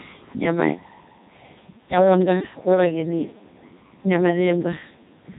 ngia ma ngia vonga ura chini ngia mat na thimga.